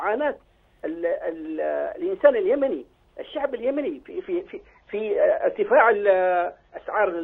معاناه الانسان اليمني الشعب اليمني في في في, في ارتفاع اسعار